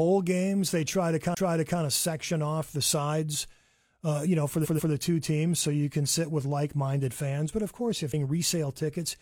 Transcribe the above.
bowl games, they try to kind of section off the sides, uh, you know, for the two teams so you can sit with like minded fans. But of course, if getting resale tickets,